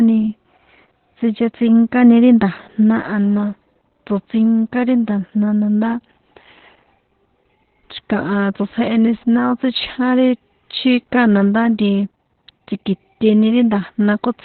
tsinchetsinkani ri nda̱jna a na tsiṭsinka ri nda̱jna na ndá xi̱kaha tsotsjeheni siná ó tsíchján ri chika na ndá nti tsi̱kiṭeni ri nda̱jna